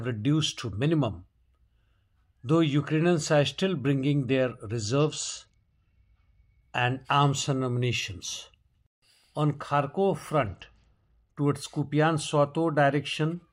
reduced to minimum though Ukrainians are still bringing their reserves and arms and ammunition. On Kharkov front, towards Kupyansk Soto direction,